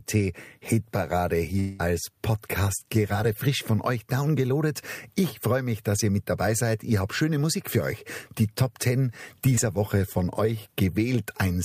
TT Hitparade hier als Podcast gerade frisch von euch downgeloadet. Ich freue mich, dass ihr mit dabei seid. Ich habe schöne Musik für euch. Die Top 10 dieser Woche von euch gewählt. Ein